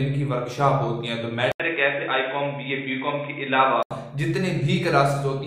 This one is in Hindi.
जिनकी वर्कशॉप होती है तो matric F I com B A B com के अलावा जितने भी क्लासेस होती